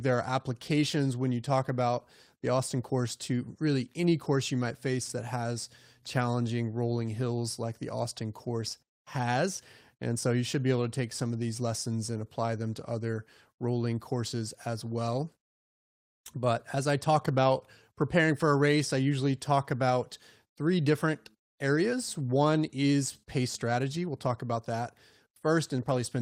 there are applications when you talk about the Austin course to really any course you might face that has challenging rolling hills like the Austin course has. And so you should be able to take some of these lessons and apply them to other rolling courses as well. But as I talk about preparing for a race, I usually talk about three different areas. One is pace strategy. We'll talk about that first and probably spend